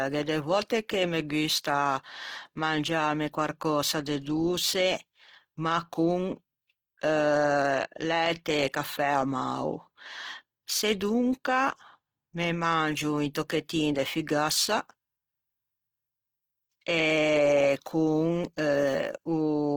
gh'é de vòtte che me gusta mangiâme quarcösa de doçe ma con læte e cafè amao, sedonca me mangio un tocchettin de fugassa con